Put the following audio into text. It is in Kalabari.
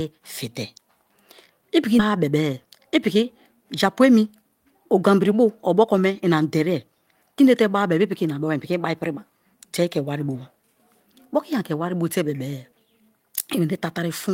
fite i piki ba-a bebe-e japu emi oboke me i na ni derie i̱ inete ba-a bebe i piki ina beba i piki ba ipiriba te i ke wari boba moku i̱ ani ke wari bote-e i weni tatari fun